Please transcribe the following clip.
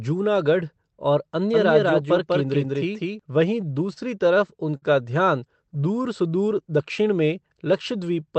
जूनागढ़ और अन्य राज्यों पर केन्द्रित थी वहीं दूसरी तरफ उनका ध्यान दूर सुदूर दक्षिण में लक्षद्वीप